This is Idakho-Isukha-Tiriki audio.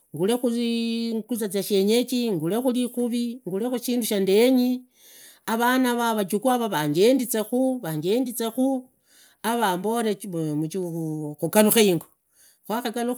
ngule khu zinguza zianina ibei, khuzia muriduka vianina ibei khu khunyalakhukhoka ndinu khuri na shindu shukhunyala khukhora ndina khuri na shindu shukhunyala